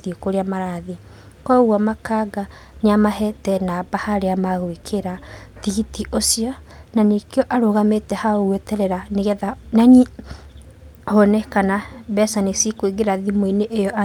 gũthiĩ kũrĩa marathiĩ. Koguo makanga nĩamahete namba harĩa magwĩkĩra tigiti ũcio na nĩkĩo arũgamĩte hau gweterea nĩgetha, na ni one kana mbeca nĩcikũingĩra thimu-inĩ ĩo